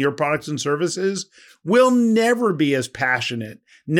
your products and services will never be as passionate,